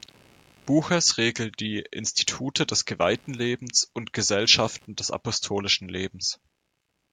Buches regelt die "Institute des geweihten Lebens und Gesellschaften des apostolischen Lebens".